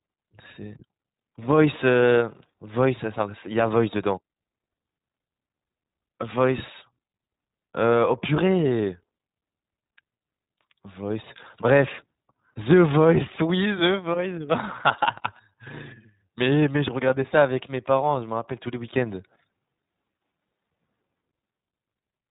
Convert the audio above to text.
C'est... Voice, euh, Voice, ça, ça- il y a Voice dedans. Voice, euh, oh purée, Voice. Bref, The Voice, oui, The Voice. Mais, mais je regardais ça avec mes parents, je me rappelle tous les week-ends.